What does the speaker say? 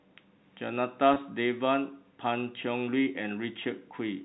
Janadas Devan Pan Cheng Lui and Richard Kee